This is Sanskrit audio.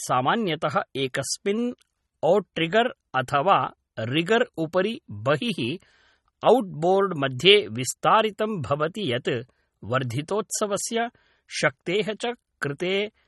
सामान्यतः एकस्मिन् औट्रिग्गर् अथ वा रिगर् उपरि बहिः औट्बोर्ड्‍ मध्ये विस्तारितं भवति यत् वर्धितोत्सवस्य, शक्तेः च कृते